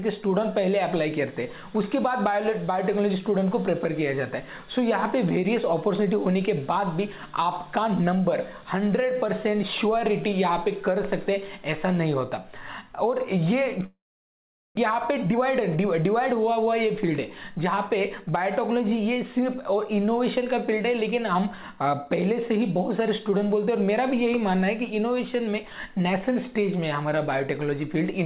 के स्टूडेंट पहले अप्लाई करते हैं उसके बाद बायोटेक्नोलॉजी स्टूडेंट को प्रेफर किया जाता है सो so, यहाँ पे वेरियस अपॉर्चुनिटी होने के बाद भी आपका नंबर 100 परसेंट श्योरिटी यहाँ पे कर सकते हैं ऐसा नहीं होता और ये यहाँ पे डिवाइड डिवाइड हुआ हुआ ये फील्ड है जहाँ पे बायोटेक्नोलॉजी ये सिर्फ और इनोवेशन का फील्ड है लेकिन हम पहले से ही बहुत सारे स्टूडेंट बोलते हैं और मेरा भी यही मानना है कि इनोवेशन में नेशनल स्टेज में हमारा बायोटेक्नोलॉजी फील्ड